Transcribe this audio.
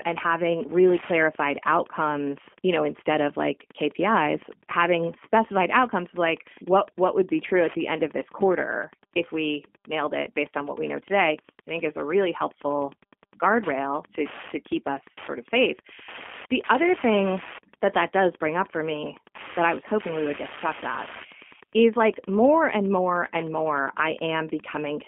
and having really clarified outcomes you know instead of like KPIs having specified outcomes of like what what would be true at the end of this quarter if we nailed it based on what we know today i think is a really helpful guardrail to to keep us sort of safe the other thing that that does bring up for me that i was hoping we would get to talk about is like more and more and more i am becoming